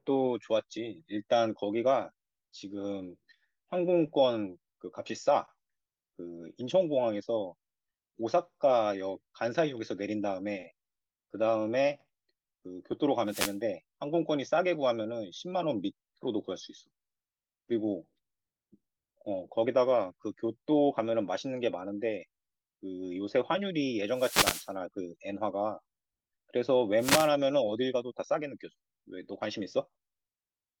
교토 좋았지. 일단 거기가 지금 항공권 그 값이 싸. 그 인천공항에서 오사카역 간사이역에서 내린 다음에 그 다음에 그 교토로 가면 되는데 항공권이 싸게 구하면은 10만 원 밑으로도 구할 수 있어. 그리고 어, 거기다가 그 교토 가면은 맛있는 게 많은데 그 요새 환율이 예전 같지가 않잖아. 그 엔화가. 그래서 웬만하면은 어딜 가도 다 싸게 느껴져. 왜 너 관심 있어?